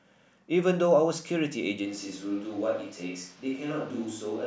even though our security agencies will do what it takes they cannot do so